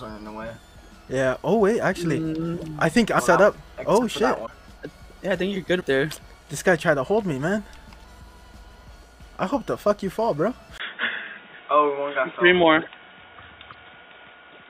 are not in the way. Yeah. Oh wait, actually, mm. I think I'm well, set up. Oh shit. Yeah, I think you're good there. This guy tried to hold me, man. I hope the fuck you fall, bro. oh, one got fell. Three more.